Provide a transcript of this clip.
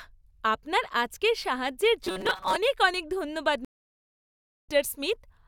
আপনার আজকের সাহায্যের জন্য অনেক অনেক ধন্যবাদ, স্মিথ।